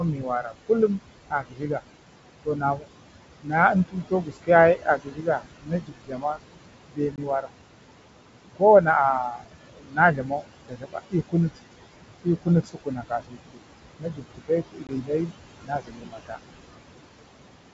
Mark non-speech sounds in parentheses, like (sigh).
mi wara kullum a gəshi ga to na ntutuwau gusku yaye a gəshi ga na jib bee mi wara kullum ko wana na (hesitation) dlamau ii kunuk sukuna nu jib tufe ri dai na zəgər mata